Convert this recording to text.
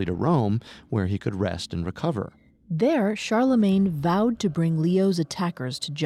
to Rome, where he could rest and recover. There, Charlemagne vowed to bring Leo's attackers to